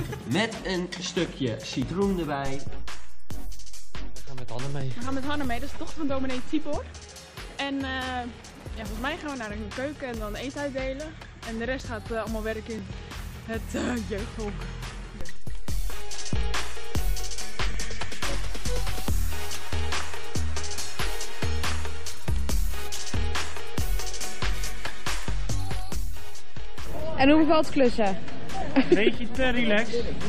Met een stukje citroen erbij. We gaan met Hanne mee. We gaan met Hanne mee. Dat is de dochter van dominee Tibor. En... Uh... Ja, volgens mij gaan we naar de keuken en dan eten uitdelen. En de rest gaat eh, allemaal werk in het uh, En hoe bevalt klussen? beetje te relaxed.